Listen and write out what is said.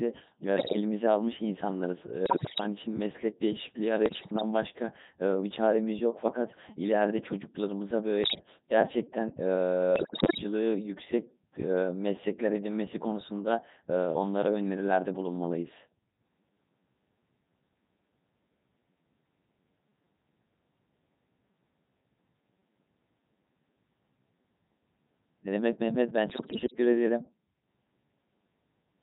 e, elimize almış insanlarız. E, şu an için meslek değişikliği arayışından başka e, bir çaremiz yok fakat ileride çocuklarımıza böyle gerçekten e, kalıcılığı yüksek e, meslekler edinmesi konusunda e, onlara önerilerde bulunmalıyız. Ne demek Mehmet? Ben çok teşekkür ederim.